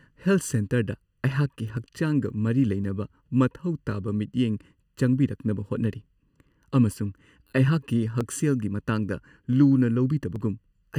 health ꯁꯦꯟꯇꯔꯗ ꯑꯩꯍꯥꯛꯀꯤ ꯍꯛꯆꯥꯡꯒ ꯃꯔꯤ ꯂꯩꯅꯕ ꯃꯊꯧ ꯇꯥꯕ ꯃꯤꯠꯌꯦꯡ ꯆꯪꯕꯤꯔꯛꯅꯕ ꯍꯣꯠꯅꯔꯤ, ꯑꯃꯁꯨꯡ ꯑꯩꯍꯥꯛꯀꯤ ꯍꯛꯁꯦꯜꯒꯤ ꯃꯇꯥꯡꯗ ꯂꯨꯅ ꯂꯧꯕꯤꯗꯕꯒꯨꯝ